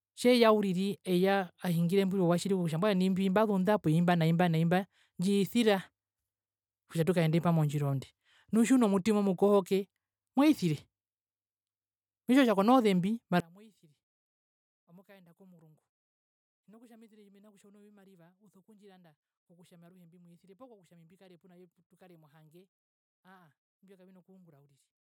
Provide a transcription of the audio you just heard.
Tjeya uriri eya ahingire mbiri owatjiri kutja mbuae nai mbazunda poo imba, naimba, naimba, ndji isira kutja tukaende pamwe ondjira onde nu tjiuna omutima omukohoke, mo isire. Metjiwa kutja konoo zembi mara mo isire, amukaenda komurungu. Hinakutja mitiri mena rokutja una ovimariva usokundjiranda kokutja aruhe ami mbimuisire poo kokutja ami mbikare puna ye tukare mohange, aahaa, imbyo kavina oku ungura uriri.